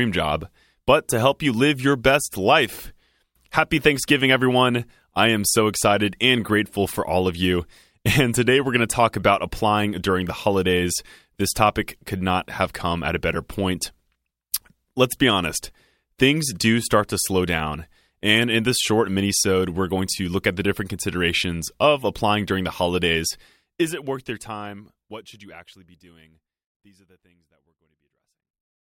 job, but to help you live your best life. Happy Thanksgiving, everyone. I am so excited and grateful for all of you. And today we're going to talk about applying during the holidays. This topic could not have come at a better point. Let's be honest, things do start to slow down. And in this short mini-sode, we're going to look at the different considerations of applying during the holidays is it worth their time? What should you actually be doing? These are the things that we're going to be addressing.